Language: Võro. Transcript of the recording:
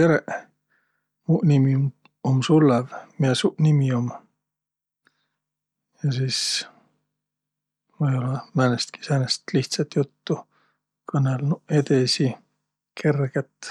Tereq, muq nimi um Sullõv. Miä suq nimi um? Ja sis või-ollaq ajanuq säänest lihtsät juttu. Kõnõlnuq edesi kerget